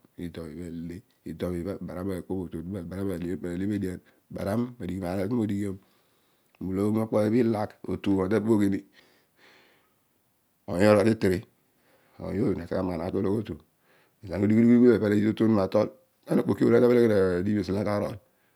ido miibhaa le. ido miibha kparam mabogh otu. molo ooma okpo iibha ilack. otu o aya tabogh ni. oiy ooy omaghanangha dio te tetene. oiy ooy na maghanangha to ologhi otu ezo lo ana udighi udighi pana dighi tologhi otu atol. okpoki oolo kana tabol eko kana adighi mesi olo ana ka rol?